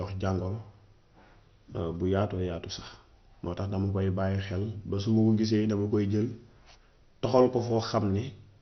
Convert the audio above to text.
jox jàngoro bu yaatoo yaatu sax. Moo tax dama koy bàyyi xel ba su ma ko gisee dama koy jël toxol ko foo xam ni